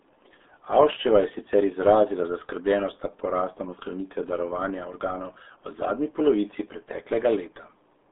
Avščeva je sicer izrazila zaskrbljenost nad porastom odklonitve darovanja organov v zadnji polovici preteklega leta.